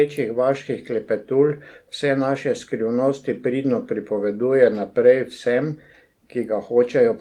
vaških klepetulj vse naše skrivnosti pridno pripoveduje naprej vsem, ki ga hočejo